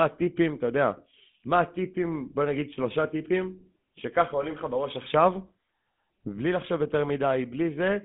הטיפים, אתה יודע, מה הטיפים, בוא נגיד שלושה טיפים, שככה עולים לך בראש עכשיו, בלי לחשוב יותר מדי, בלי זה,